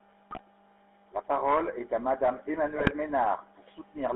La parole est à Madame Emmanuelle Ménard, pour soutenir